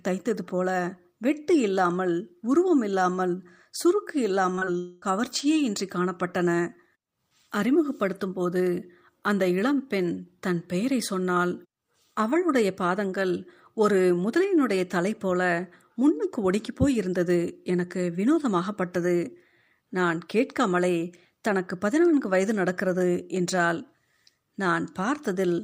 தைத்தது போல வெட்டு இல்லாமல் உருவம் இல்லாமல் சுருக்கு இல்லாமல் கவர்ச்சியே இன்றி காணப்பட்டன அறிமுகப்படுத்தும் போது அந்த இளம்பெண் தன் பெயரை சொன்னால் அவளுடைய பாதங்கள் ஒரு முதலினுடைய தலை போல முன்னுக்கு ஒடுக்கி போயிருந்தது எனக்கு வினோதமாகப்பட்டது நான் கேட்காமலே தனக்கு பதினான்கு வயது நடக்கிறது என்றால் நான் பார்த்ததில்